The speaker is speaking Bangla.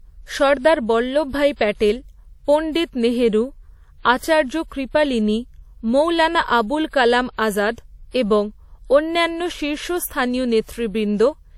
সর্দার বল্লভভাই প্যাটেল, পণ্ডিত নেহরু, আচার্য কৃপালিনী, মৌলানা আবুল কালাম আজাদ এবং অন্যান্য শীর্ষস্থানীয় নেতৃবৃন্দ,